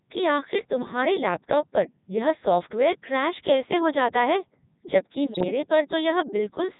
कि आख़िर तुम्हारे लैपटॉप पर यह सॉफ़्टवेयर क्रैश कैसे हो जाता है, जबकि मेरे पर तो यह बिलकुल